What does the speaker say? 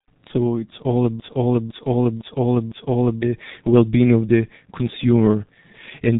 So it's all the well being of the consumer. And